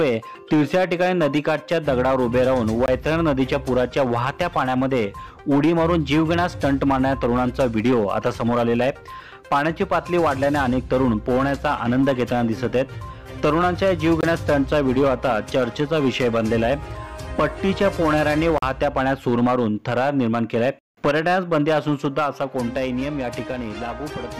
तिरसा ठिकाणी नदीकाठच्या दगडावर उभे राहून वैतरण नदीच्या पुराच्या वाहत्या पाण्यामध्ये उडी मारून जीवघेणा स्टंट मारणाऱ्या तरुणांचा व्हिडिओ आता समोर आलेला आहे पाण्याची पातळी वाढल्याने अनेक तरुण पोहण्याचा आनंद घेताना दिसत आहेत तरुणांच्या जीव घेण्यास स्टंटचा व्हिडिओ आता चर्चेचा विषय बनलेला आहे पट्टीच्या पोहणाऱ्यांनी वाहत्या पाण्यात सूर मारून थरार निर्माण केलाय पर्यटनास बंदी असून सुद्धा असा कोणताही नियम या ठिकाणी लागू पडत